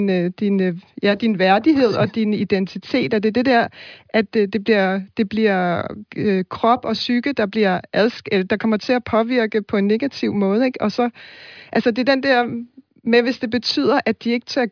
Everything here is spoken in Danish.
øh, din, øh, ja, din værdighed og din identitet. Og det er det der, at øh, det bliver, det bliver øh, krop og psyke, der bliver adsk- eller der kommer til at påvirke på en negativ måde. Ikke? Og så, altså det er den der med, hvis det betyder, at de ikke tør